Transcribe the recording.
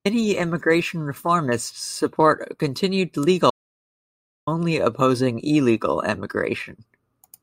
Many immigration reformists support continued legal only opposing illegal immigration.